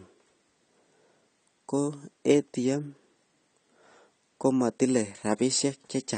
ko ATM komatile rabishek chechang